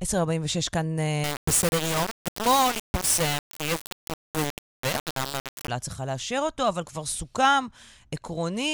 1046 כאן uh, בסדר יום. אתמול התפרסם שיש סוף סוף uh, מתווה, אמנם הממשלה צריכה לאשר אותו, אבל כבר סוכם עקרונית